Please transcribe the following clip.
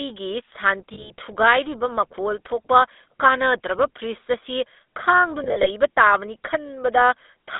ꯑꯩꯒꯤ ꯁꯥꯟꯇꯤ ꯊꯨꯒꯥꯢꯔꯤꯕ ꯃꯈꯣꯜ ꯊꯣꯛꯄ, ꯀꯥꯟꯅꯗ꯭ꯔꯕ ꯐ꯭ꯔꯤꯖ ꯑꯁꯤ ꯈꯥꯡꯗꯨꯅ ꯂꯩꯕ ꯇꯥꯕꯅꯤ ꯈꯟꯕꯗ